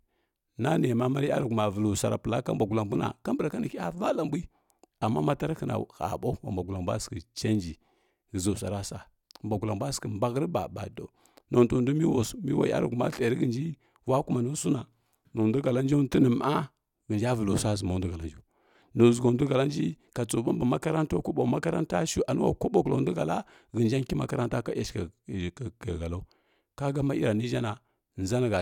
nanema mare yaruhuma səli suare pəla ka buagulambuna kambarahə nihə vala mbui amma ma tdrahəna həɓau ula mbuagulambua sikhə chengi ghəʒi suarasa ula mbuagula bua sikhə bahəre baɓa do notundui mewa yaruhuma ləri halnji ula kumanu suna niduhəlanʒa tuini mba ghənja vəli sua ʒima nduhəalanju nu ʒu ghə nduhəlanja ka tsuɓa mbi makantau koɓo makaran shui ani ula kobo kla nduhəla həsənki makarant ka asinkhə yi kai həlau kasa ma ireniʒhəna nʒa nihə